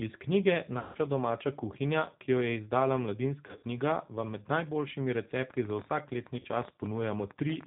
Iz knjige Naša domača kuhinja, ki jo je izdala Mladinska knjiga, vam med najboljšimi recepti za vsak letni čas ponujamo tri